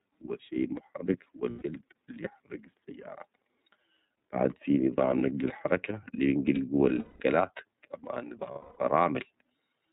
أول شيء المحرك هو القلب اللي يحرك السيارة، بعد في نظام نقل الحركة اللي ينجل الجوة للعجلات، وكمان نظام الفرامل